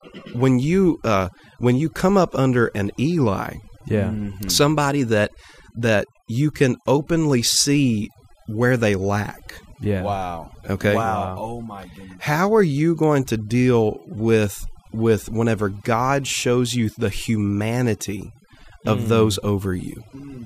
when you uh when you come up under an Eli, yeah. Mm-hmm. Somebody that that you can openly see where they lack. Yeah. Wow. Okay. Wow. wow. Oh my goodness. How are you going to deal with with whenever God shows you the humanity of mm. those over you. Mm.